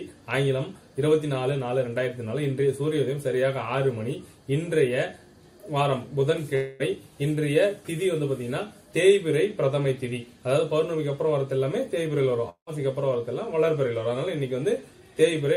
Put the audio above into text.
ஆங்கிலம் இருபத்தி நாலு நாலு ரெண்டாயிரத்தி நாலு இன்றைய சூரிய உதயம் சரியாக ஆறு மணி இன்றைய வாரம் புதன்கிழமை இன்றைய திதி வந்து பாத்தீங்கன்னா தேய்பிரை பிரதமை திதி அதாவது பௌர்ணமிக்கு அப்புறம் வரது எல்லாமே தேய்பிரையில் வரும் அமாவாசைக்கு அப்புறம் வரது எல்லாம் வளர்பிரையில் வரும் அதனால இன்னைக்கு வந்து தேய்பிரை